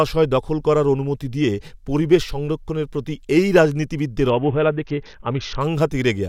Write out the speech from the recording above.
জলাশয় দখল করার অনুমতি দিয়ে পরিবেশ সংরক্ষণের প্রতি এই রাজনীতিবিদের অবহেলা দেখে আমি সাঙ্ঘাতিক রেগে